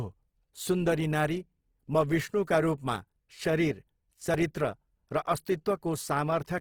ओह! सुन्दरी नारी, म, विष्णुका रूपमा, शरीर, चरित्र र अस्तित्वको सामर्थ्यका